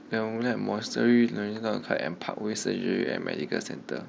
Carmelite Monastery Hollandse Club and Parkway Surgery and Medical Centre